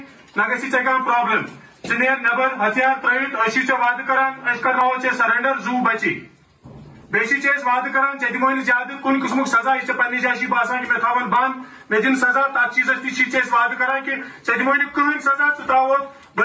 ना गि प्रॉब्लम चे नबर हथियार त्रित अशीच्या वाद करान करना सरेंडर जू बची बेशी वाद करान चे दिमो ज्यादा कुन किस्मुक सजा यह पे जाए बसान कि मे थवन बंद मे दिन सजा तथ चीज वाद करान कि चे कहन सजा त्रावो